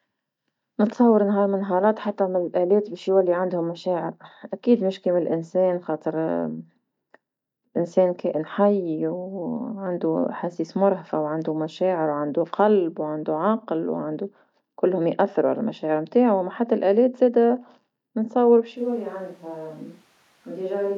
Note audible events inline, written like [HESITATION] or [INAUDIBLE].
نتصور نهار من نهار حتى بالألات باش يولي عندهم مشاعر اكيد نشكيو الإنسان خاطر [HESITATION] انسان كائن حي [HESITATION] وعندو حاسيس مرهفة وعندو مشاعر وعندو قلب وعندو عقل وعندو كلهم ياثرو على المشاعر نتاعو، ما حتى للألات زادة نتصور باش يولي عندها ديجا رينا